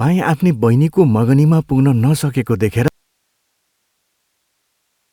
तपाईँ आफ्नी बहिनीको मगनीमा पुग्न नसकेको देखेर